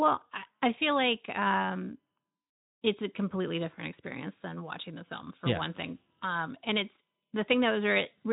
Well, I, feel like um, it's a completely different experience than watching the film for yeah. one thing. Um, and it's the thing that was re-